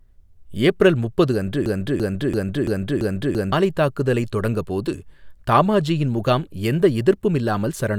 April முப்பது அன்று மாலைத் தாக்குதலைத் தொடங்கபோது, தாமாஜியின் முகாம் எந்த எதிர்ப்பும் இல்லாமல்